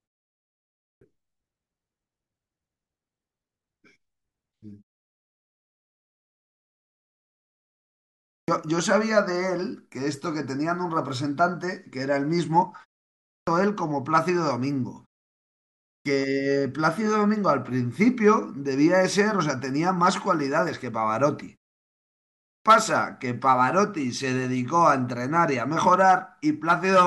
Sí, Sí, yo, yo sabía de él que esto que tenían un representante, que era el mismo, tanto él como Plácido Domingo. que Plácido Domingo al principio debía de ser, o sea, tenía más cualidades que Pavarotti. pasa? Que Pavarotti se dedicó a entrenar y a mejorar y Plácido